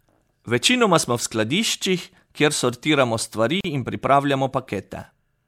Večinoma smo v skladiščih, kjer sortiramo stvari in pripravljamo pakete.